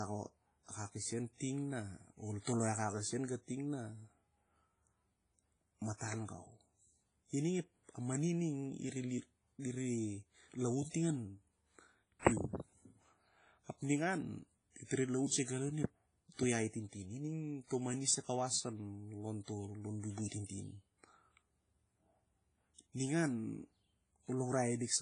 akak isenting na matan gau. Ining amani ninglaun ting lon piu ap ningan dit laun lakan toh iahi. Sai kawas lakan toh lon buibui tintin. Ningan ol longrai lik sa